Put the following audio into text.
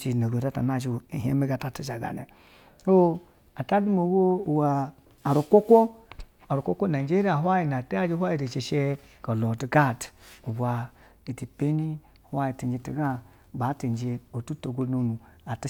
cino ogodo ata nazhi thie megetu zhagane so ata duma bo umla arute wu̱kwu̱ teo arutewa kewu̱ najeriya na atu yaje huyani ishɛ, go lodgad bwa itipe hiwaya cinje tiga batu nje botu go nonu